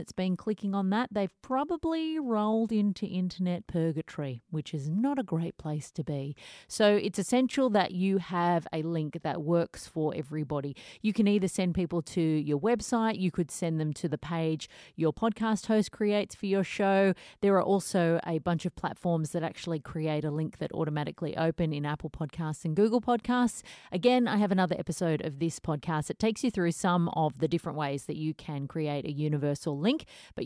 that's been clicking on that, they've probably rolled into to internet purgatory, which is not a great place to be. So it's essential that you have a link that works for everybody. You can either send people to your website, you could send them to the page your podcast host creates for your show. There are also a bunch of platforms that actually create a link that automatically open in Apple Podcasts and Google Podcasts. Again, I have another episode of this podcast. It takes you through some of the different ways that you can create a universal link, but